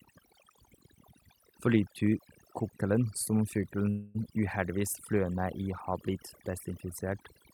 Frityrkokeren som fuglen uheldigvis fløy ned i har blitt desinfisert.